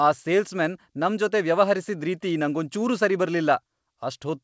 ಆ ಸೇಲ್ಸ್ಮನ್ ನಮ್ ಜೊತೆ ವ್ಯವಹರ್ಸಿದ್ ರೀತಿ ನಂಗೊಂಚೂರೂ ಸರಿಬರ್ಲಿಲ್ಲ. ಅಷ್ಟ್ ಹೊತ್ತೂ